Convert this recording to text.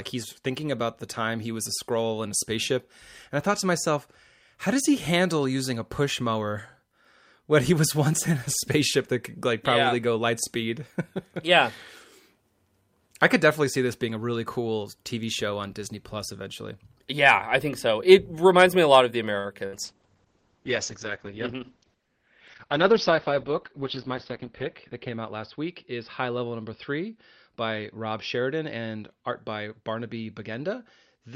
he's thinking about the time he was a Skrull in a spaceship and i thought to myself how does he handle using a push mower when he was once in a spaceship that could like probably yeah. go light speed yeah I could definitely see this being a really cool TV show on Disney Plus eventually. Yeah, I think so. It reminds me a lot of The Americans. Yes, exactly. Yep. Mm-hmm. Another sci fi book, which is my second pick that came out last week, is High Level Number Three by Rob Sheridan and art by Barnaby Bagenda.